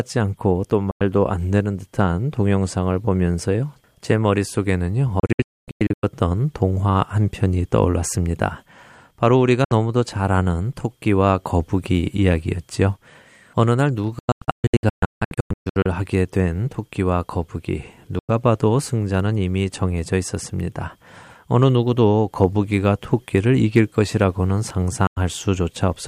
같지 않고 또 말도 안 되는 듯한 동영상을 보면서요. 제 머릿속에는요, 어릴 적에 읽었던 동화 한 편이 떠올랐습니다. 바로 우리가 너무도 잘 아는 토끼와 거북이 이야기였죠 어느 날 누가 빨리 가나 경주를 하게 된 토끼와 거북이. 누가 봐도 승자는 이미 정해져 있었습니다. 어느 누구도 거북이가 토끼를 이길 것이라고는 상상할 수조차